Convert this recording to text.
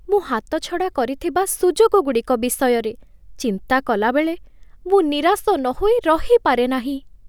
ମୁଁ ହାତଛଡ଼ା କରିଥିବା ସୁଯୋଗଗୁଡ଼ିକ ବିଷୟରେ ଚିନ୍ତା କଲାବେଳେ, ମୁଁ ନିରାଶ ନହୋଇ ରହିପାରେ ନାହିଁ।